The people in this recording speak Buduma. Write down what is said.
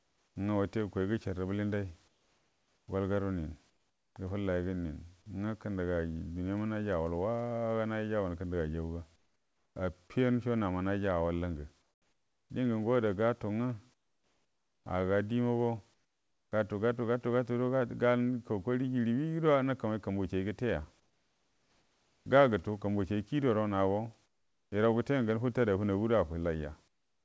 nga wute gukoi gəsharrə bəlindai gol garu ninə gufullaigə gə ninə nga kə ndga duniyama haji awalwaaa ga nayi jabanə kəndəga jauga affiyansho hama naji awallungə dingə ngo ada gatu nga aga dimago gatu gatu gatude ganə kokori jiri bido nukumai kumbu shai gəte ya ga guta kumbu shai kiido ro nago yirau gəte ngə ganə furadə a funagudo akullaija